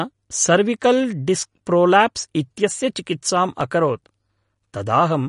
cervical disc prolapse इत्यस्य चिकित्साम् अकरोत् तदाहम्